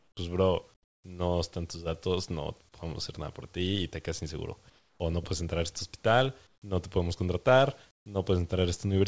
pues bro, no están tus datos, no podemos hacer nada por ti y te quedas sin seguro. O no puedes entrar a este hospital, no te podemos contratar, no puedes entrar a esta